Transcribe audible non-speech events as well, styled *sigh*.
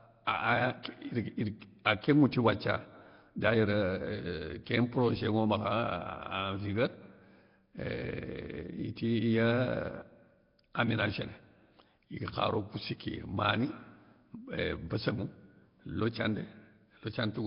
*hesitation* id id ah kén ŋwouti wathia, dayeur euuhh kén nprogé nŋo makha en vigueur euuh itiya aménagéné igue kharou kou siki, mani, éuuh béssénŋou, lothiandé, lothiandé